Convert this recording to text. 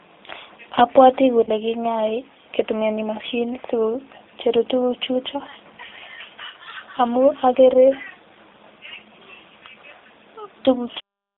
apwatii ale kingaai kokichopagiis tukchutok